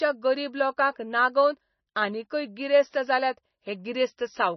गरीब लोकांक नागोवन आनीकय गिरेस्त जाल्यात हे गिरेस्त सावकार.